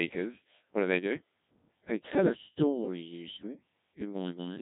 speakers, what do they do? They tell a story usually, in my mind.